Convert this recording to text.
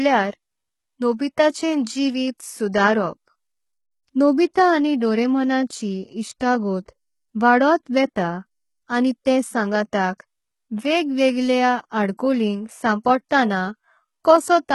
म्होळ्लेअर नोबीताचे जीवीत सुधारोप नोबिता आनी। डोरेमोनाची इष्ट्टगोट वध्योत वेता आनी ते संगतक वेग वेगळे। आडकोलिंक संपोडताना कोसो